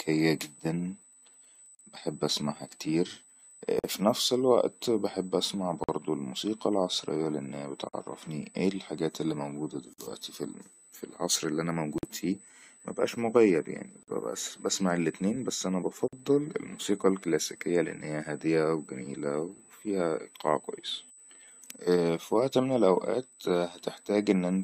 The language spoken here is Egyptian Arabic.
جدن بحب اسمعها كتير فنفس الوئت بحب اسمع بردو الموسيقي العصريه لانها بتعرفني اي الحجات الموجوده دلوؤتي في العصر اللي انا موجود في مبئاش مغيب يعني بسمع الاتنين بس انا بفضل الموسيقي الكلاسيكيه لانها هاديه وجميلع وفيها ايقاع كويس ءءء في وئت من الاوئات هتحتاج ان انت